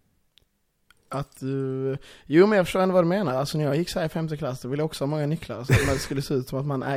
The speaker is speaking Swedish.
att du... Jo men jag förstår ändå vad du menar. Alltså när jag gick så i femte klass då ville jag också ha många nycklar. Så att det skulle se ut som att man